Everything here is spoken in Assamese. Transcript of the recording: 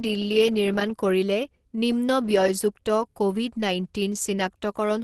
দিল্লীয়ে নিৰ্মাণ কৰিলে নিম্ন ব্যয়যুক্ত ক'ভিড নাইণ্টিন চিনাক্তকৰণ